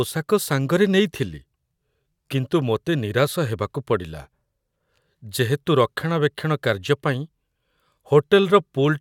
ପୋଷାକ ସାଙ୍ଗରେ ନେଇଥିଲି, କିନ୍ତୁ ମୋତେ ନିରାଶ ହେବାକୁ ପଡ଼ିଲା, ଯେହେତୁ ରକ୍ଷଣାବେକ୍ଷଣ କାର୍ଯ୍ୟ ପାଇଁ ହୋଟେଲର ପୁଲ୍‌ଟି